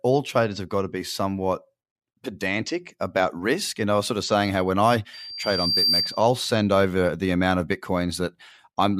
all traders have got to be somewhat pedantic about risk. And I was sort of saying how when I trade on BitMEX, I'll send over the amount of Bitcoins that I'm